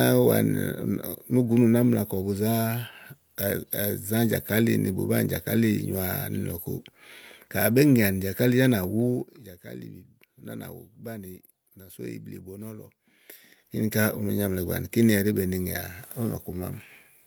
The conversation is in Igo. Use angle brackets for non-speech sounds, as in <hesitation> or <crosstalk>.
wani <hesitation> núù gúnu ná mla kɔ bu zá a a zã jàkáli ni bùú banìi jàkálì nyoà ni lɔ̀ku. ka àbé ŋèà nì jàkálì yá á nà wú jàkálì úni à nàá banìi, à nà só iblíìbo nɔ̀lɔ kíni ká u no nyaàmlɛ gbàa àni. kíni ɛɖí be ni ŋèà ówò nɔ̀ku mámi.